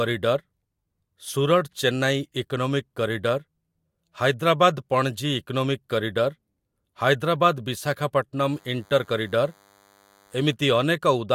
corridor, Surat Chennai economic corridor, Hyderabad Panaji economic corridor, Hyderabad Visakhapatnam inter corridor, ଏମିତି ଅନେକ